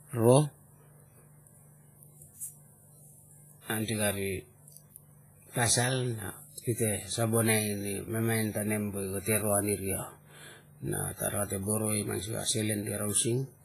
ro, anti kari pasal na kite sabonai ni mamain ta nem woe kate ro aniria na tarate boro i mang sikei a selen si kara using,